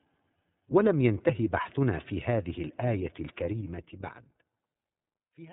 ولم ينتهي بحثنا في هذه الايه الكريمه بعد في